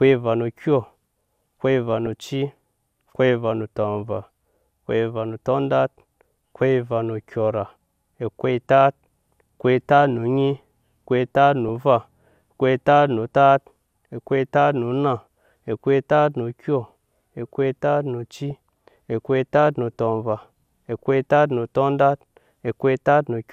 eva no okyɔ kop eva no oci kop eva no tɔnva kop eva tɔndat kop eva no okyɔra ekop etat, eko etat no onyi eko etat no ova eko etat no onna eko etat no okyɔ eko etat no oci eko etat no otɔnva eko etat no otɔndat eko etat no